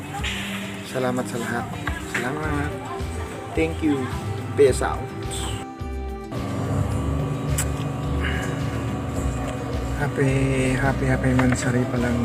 Salamat sa lahat. Salamat. Thank you. Peace out. Happy, happy, happy mansari palang